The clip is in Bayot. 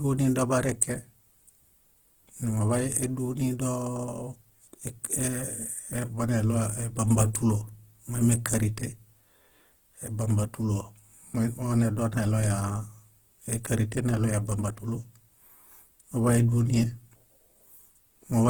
éduni dobareke, numuḃay éduni dooo boneɭua bámbatulo moimi ékarite ébambatulo doneɭoya, ékarite neɭoya ébambatulo, muḃay